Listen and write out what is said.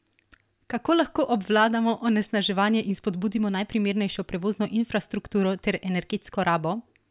Kako lahko obvladamo onesnaževanje in spodbudimo najprimernejšo prevozno infrastrukturo ter energetsko rabo?